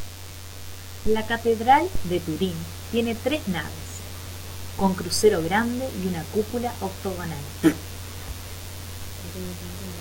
La catedral de Turín tiene tres naves, con crucero grande y una cúpula octogonal.